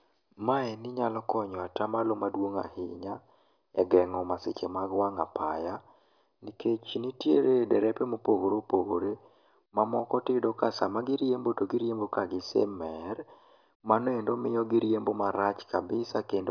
Maendi nyalo konyo atamalo maduong ahinya e geng'o masiche mag wang apaya nikech nitie derepe ma opogore opogore mamoko to iyudo ni sama giriembo giriembo ka gisemer manoendo miyo giriembo marach kabisa kendo